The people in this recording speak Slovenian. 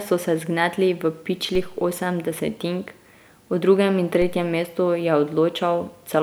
so se zgnetli v pičlih osem desetink, o drugem in tretjem mestu je odločal